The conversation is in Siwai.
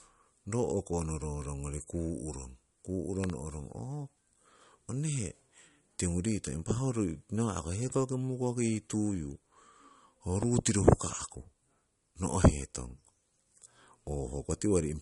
Ro o'ko nororongori kuu'rong, kuu'ro nohrong ooh onne tingu ritong impa nawa'ko hekoki yii mukoki tuyu, ho ru tiru huka'ku no'hetong ooh o'ko tiwori